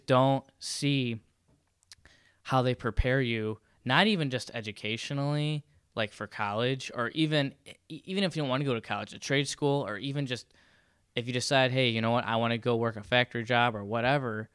don't see how they prepare you not even just educationally like for college or even even if you don't want to go to college a trade school or even just if you decide, hey, you know what, I want to go work a factory job or whatever,